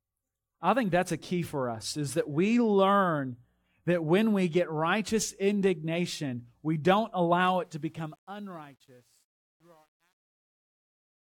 I think that's a key for us is that we learn that when we get righteous indignation, we don't allow it to become unrighteous through our actions because we don't